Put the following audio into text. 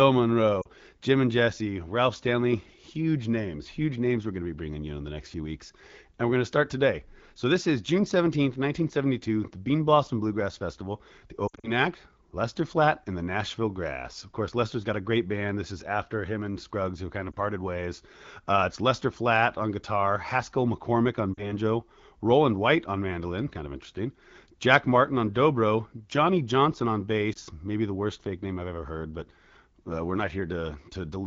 Monroe, Jim and Jesse, Ralph Stanley, huge names, huge names we're going to be bringing you in the next few weeks. And we're going to start today. So, this is June 17th, 1972, the Bean Blossom Bluegrass Festival. The opening act Lester Flatt and the Nashville Grass. Of course, Lester's got a great band. This is after him and Scruggs, who kind of parted ways. Uh, it's Lester Flatt on guitar, Haskell McCormick on banjo, Roland White on mandolin, kind of interesting, Jack Martin on dobro, Johnny Johnson on bass, maybe the worst fake name I've ever heard, but uh, we're not here to, to